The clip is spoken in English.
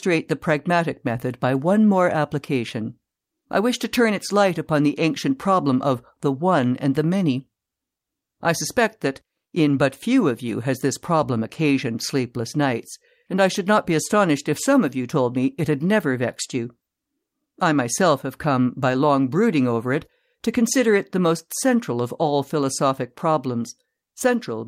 illustrate the pragmatic method by one more application. I wish to turn its light upon the ancient problem of the one and the many. I suspect that in but few of you has this problem occasioned sleepless nights, and I should not be astonished if some of you told me it had never vexed you. I myself have come, by long brooding over it, to consider it the most central of all philosophic problems, central